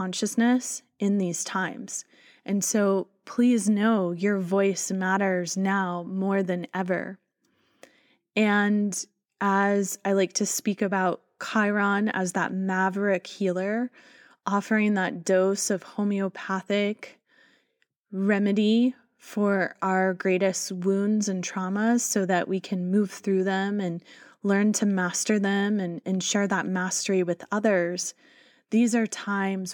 consciousness in these times. And so please know your voice matters now more than ever. And as I like to speak about Chiron as that maverick healer, offering that dose of homeopathic remedy for our greatest wounds and traumas so that we can move through them and learn to master them and, and share that mastery with others. These are times